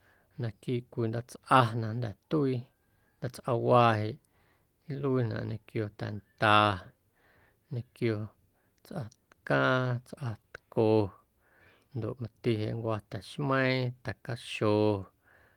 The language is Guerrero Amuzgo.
naquiiꞌ cwii ndaatsꞌa na jnda̱ tuii ndaatsꞌawaa jeꞌ nluiinaꞌ ñequio ta̱nda ñequio tsꞌatcaaⁿ, tsꞌatco ndoꞌ mati jeꞌ nncwo ta̱xmeiiⁿ, ta̱caxo